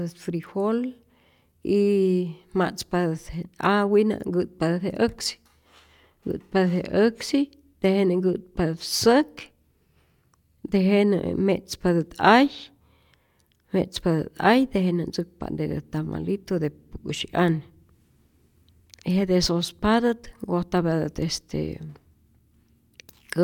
frijol y ma'tzpatät je, a wina kä't patät je äksi, kä't patät je äksi, tejenä nkätpatät säk, tejenä me'tzpatät ay, me'tzpatät ay, tejenä ntzäkpa'ntetät tamalitu de pu'syi'ane, y jete sospatät nkojtapyatät este